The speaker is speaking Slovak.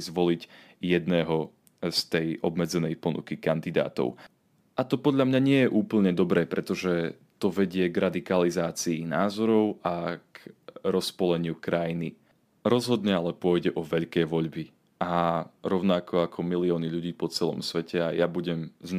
zvoliť jedného z tej obmedzenej ponuky kandidátov. A to podľa mňa nie je úplne dobré, pretože to vedie k radikalizácii názorov a k rozpoleniu krajiny Rozhodne ale pôjde o veľké voľby. A rovnako ako milióny ľudí po celom svete a ja budem s